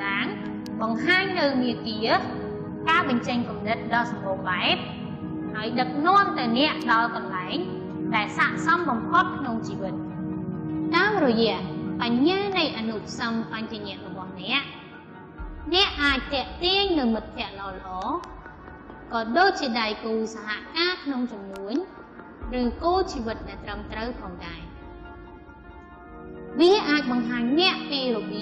ដាងបង្ហាញនៅមាគាការបញ្ចេញគំនិតដ៏សម្បូរបែបហើយដឹកនាំទៅអ្នកដល់កន្លែងដែលស័ក្តិសមបំផុតក្នុងជីវិតតាមរយៈបញ្ញានៃអនុសម្បញ្ញៈរបស់អ្នកអ្នកអាចតេទៀងនឹងមិត្តភ័ក្តិល្អល្អក៏ដូចជាដៃគូសហការក្នុងចំនួនឬគោលជីវិតដែលត្រឹមត្រូវផងដែរវាអាចបង្ហាញអ្នកពីរប